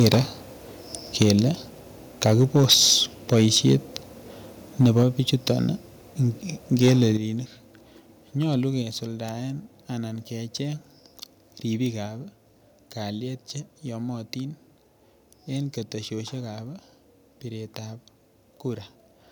kele kakipos boishet nebo bichuton ngelelinik nyolu keisuldaen anan kecheny ripik ap kaliet che yomotin en keteshoshek ap biret ap kura